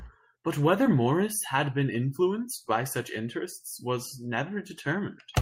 But whether Morris had been influenced by such interests was never determined.